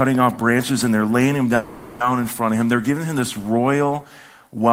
cutting off branches, and they're laying him down in front of him. They're giving him this royal